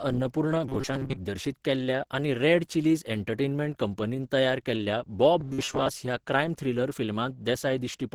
अन्नपूर्णा घोषान दिग्दर्शीत केल्ल्या आनी रेड चिलीज़ एंटरटेनमेंट कंपनीन तयार केल्ल्या 'बॉब विश्वास' ह्या क्रायम थ्रिलर फिल्मांत देसाय दिश्टी